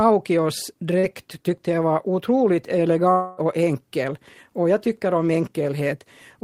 Haukios dräkt tyckte jag var otroligt elegant och enkel. Och jag tycker om enkelhet. Och